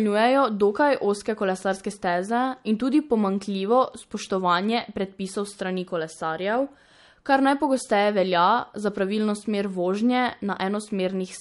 dopolnjujejo dokaj ozke kolesarske steze in tudi pomanjkljivo spoštovanje predpisov s strani kolesarjev, kar najpogosteje velja za pravilno smer vožnje na enosmernih